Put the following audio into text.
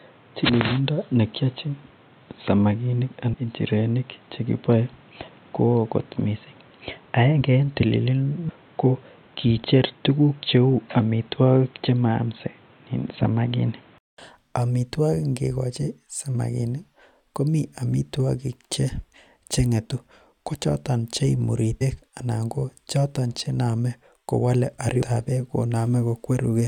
Tililindo nekiachin samakinik injirenik koo kot missing. aenge en tililindo ko kicher tukuk cheuu amituakik chemaam samakinik amituakik ingikochi samakinik ih ,ko mi amituakik Cheng'tu ko choton cheimurite beek .choto chename kowale aributab beek koname kokueruke beek